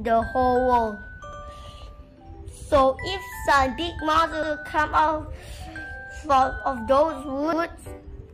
the whole world. So if some big monster come out from of those woods